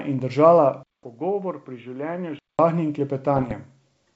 in držala pogovor pri življenju z živahnim klepetanjem.